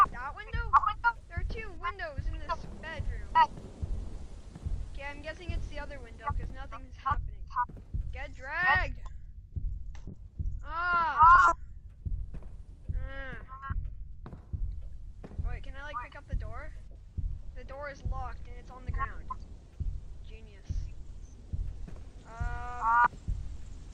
that window? There are two windows in this bedroom. Okay, I'm guessing it's the other window because nothing's happening. Get dragged! Ah! The door is locked and it's on the ground. Genius. Um... I